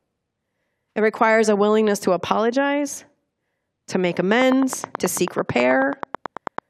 It requires a willingness to apologize, to make amends, to seek repair,